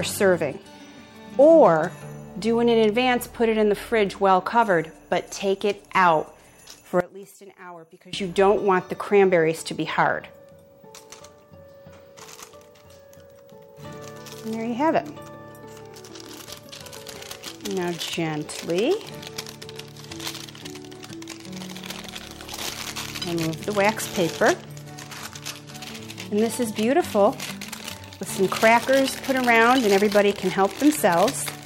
serving or do it in advance, put it in the fridge well covered, but take it out for at least an hour because you don't want the cranberries to be hard. And there you have it. Now gently remove the wax paper. And this is beautiful with some crackers put around and everybody can help themselves